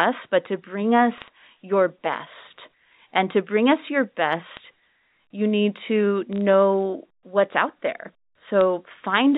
us, but to bring us your best. And to bring us your best, you need to know what's out there. So find